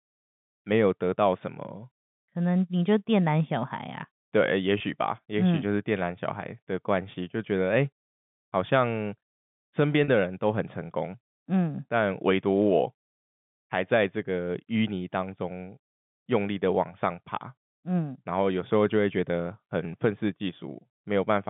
没有得到什么，可能你就电缆小孩呀？对，也许吧，也许就是电缆小孩的关系，就觉得哎，好像身边的人都很成功，嗯，但唯独我还在这个淤泥当中用力的往上爬，嗯，然后有时候就会觉得很愤世嫉俗，没有办法